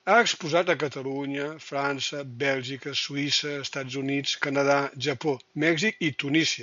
Ha exposat a Catalunya, França, Bèlgica, Suïssa, Estats Units, Canadà, Japó, Mèxic i Tunísia.